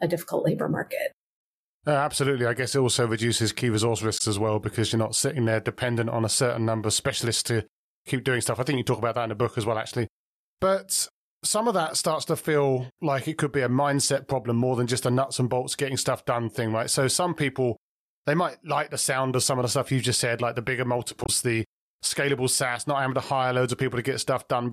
a difficult labor market. Uh, absolutely. I guess it also reduces key resource risks as well because you're not sitting there dependent on a certain number of specialists to keep doing stuff. I think you talk about that in the book as well, actually. But some of that starts to feel like it could be a mindset problem more than just a nuts and bolts getting stuff done thing, right? So some people, they might like the sound of some of the stuff you just said, like the bigger multiples, the scalable SaaS, not having to hire loads of people to get stuff done.